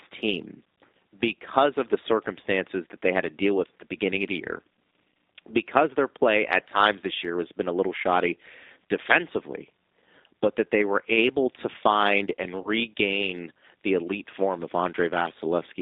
team because of the circumstances that they had to deal with at the beginning of the year. Because their play at times this year has been a little shoddy defensively, but that they were able to find and regain the elite form of Andrei Vasilevskiy